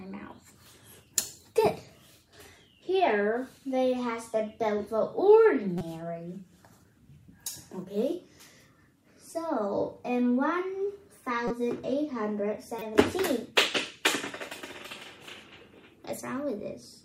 my mouth. Good. Here, they has the belt for ordinary. Okay, so, in 1817, what's wrong with this?